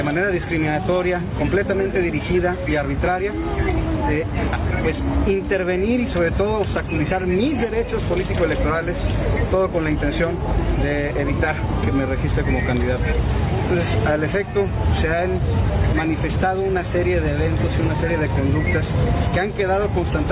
manera discriminatoria, completamente dirigida y arbitraria, eh, pues intervenir y sobre todo obstaculizar mis derechos político-electorales, todo con la intención de evitar que me registre como candidato. Entonces, al efecto, se han manifestado una serie de eventos y una serie de conductas que han quedado constatadas